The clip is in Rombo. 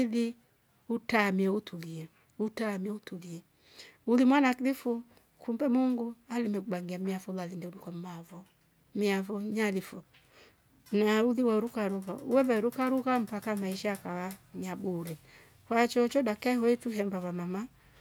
kivi utame utulie utame utulie ulimwana klifu kumbe mungu alimekubangia meafo lalinde utukwamavo nyiavo nyialifu niwaudhi woru kwa warukwa weve rukaruka mpaka maisha yakawa miabude kwa chocho dakka iwehutu hemba vamama